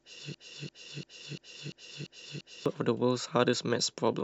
his of the world's hardest math problems